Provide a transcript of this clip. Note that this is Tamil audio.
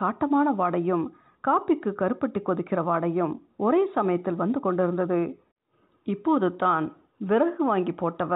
காட்டமான வாடையும் காப்பிக்கு கருப்பட்டி கொதிக்கிற வாடையும் ஒரே சமயத்தில் வந்து கொண்டிருந்தது இப்போது தான் விறகு வாங்கி போட்டவன்